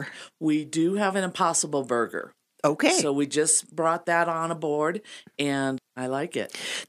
We do have an impossible burger. Okay. So we just brought that on aboard and I like it.